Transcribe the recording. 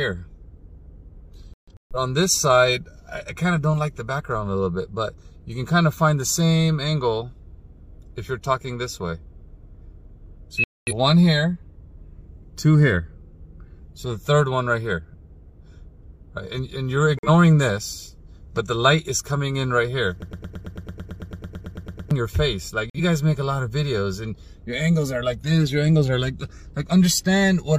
here. on this side, I, I kind of don't like the background a little bit, but you can kind of find the same angle if you're talking this way. So one here, two here. So the third one right here. Right? And, and you're ignoring this, but the light is coming in right here. your face. Like guys make a lot of videos and your angles are like this, your angles are like, like understand what